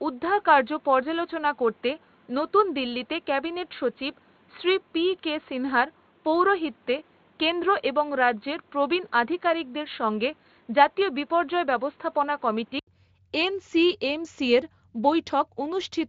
উদ্ধারকাজ পর্যালোচনা করতে নতুন দিল্লীতে ক্যাবিনেট সচিব শ্রী পি কে সিনহার পৌরহিত্যে কেন্দ্র এবং রাজ্যের প্রবীণ আধিকারিকদের সঙ্গে জাতীয় বিপর্যয় ব্যবস্থাপনা কমিটি এনসিএমসির বৈঠক অনুষ্ঠিত